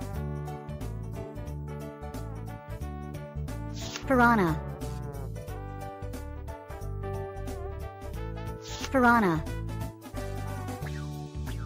Piranha Piranha